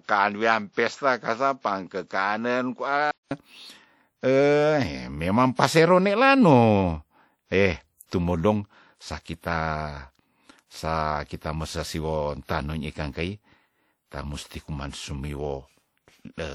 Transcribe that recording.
moka nuweam pesta ka sapang kekanen kwa aa heh memang pase rone lano heh tumodong sakita sa kita mose siwon tanun ikang kei ta musti kuman sumiwoh